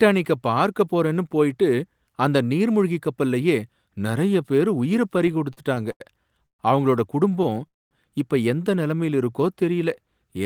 டைட்டானிக்க பார்க்க போறேன்னு போயிட்டு அந்த நீர்மூழ்கி கப்பல்லயே நிறைய பேரு உயிர பறிகொடுத்துட்டாங்க அங்களோட குடும்பம் இப்ப எந்த நிலமையில இருக்கோ தெரியல,